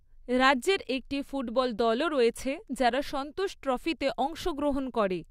রাজ্যের একটি ফুটবল দলও রয়েছে যারা সন্তোষ ট্রফিতে অংশগ্রহণ করে।